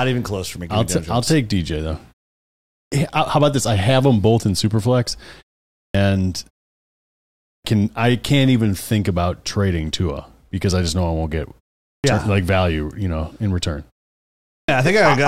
even close for me. I'll, me I'll take DJ though. Yeah, how about this? I have them both in Superflex, and can I can't even think about trading Tua because I just know I won't get return Yeah. like value, you know, in return. Man, I think I,